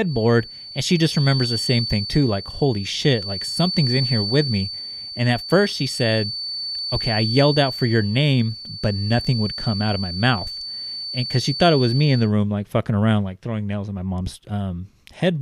headboard and she just remembers the same thing too like holy shit like something's in here with me and at first she said okay i yelled out for your name but nothing would come out of my mouth and because she thought it was me in the room like fucking around like throwing nails at my mom's um, headboard